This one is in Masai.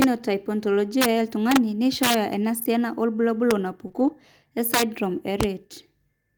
ephenotype ontology etung'ani neishooyo enasiana oorbulabul onaapuku esindirom eRett.